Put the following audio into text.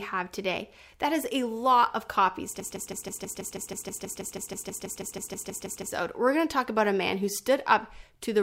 have today. That is a lot of copies to episode, we're going to talk about a man who stood up to the